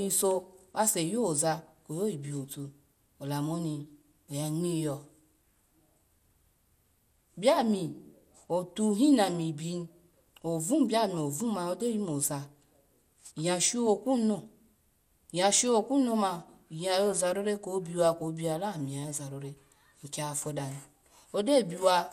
ase o za kweyi oyi biwtu la moni oya ngmyiyo biome otuhi gboni ovumani ogyo yumoza nyya shokunu lo, nyya shokunu lo ma nyya yozarora kwo biwa kwo biwalo nykiyayoza roar weyi nykiya fo danu, gyo biwa